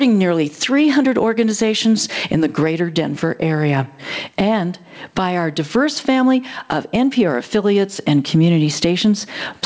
nearly 300 organizations in the greater Denver area. And by our diverse family of NPR affiliates and community stations,